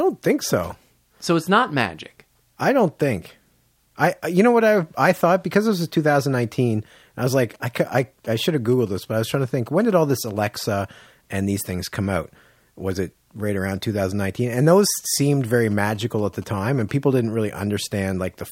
don't think so. So it's not magic. I don't think. I you know what I I thought because this was 2019. I was like I I I should have googled this, but I was trying to think when did all this Alexa and these things come out? Was it right around 2019? And those seemed very magical at the time, and people didn't really understand like the